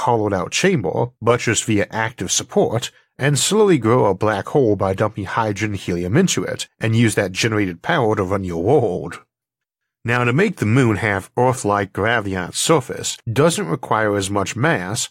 hollowed out chamber, buttressed via active support, and slowly grow a black hole by dumping hydrogen helium into it, and use that generated power to run your world. Now, to make the moon have Earth like gravity on its surface doesn't require as much mass